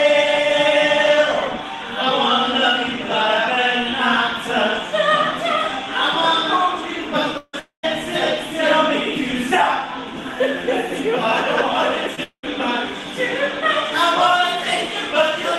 Yes, you are.